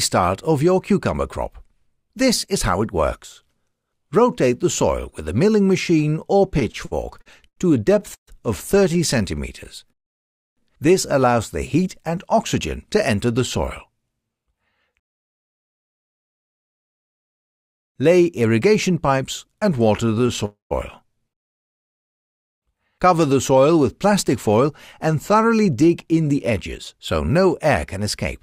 start of your cucumber crop. This is how it works. Rotate the soil with a milling machine or pitchfork to a depth of 30 centimeters. This allows the heat and oxygen to enter the soil. Lay irrigation pipes and water the soil. Cover the soil with plastic foil and thoroughly dig in the edges so no air can escape.